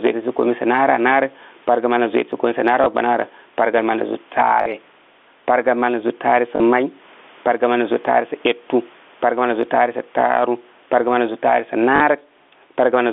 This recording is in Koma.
pargəl mal na zūū taare. Pargəl mal nə zuu taare sa may, pargəl mal nə zūū taare sa et, pargəl mal nə zūū taare sa taaru, par gəl mal nə' zūū taare sa naarək, pargəl mal nə'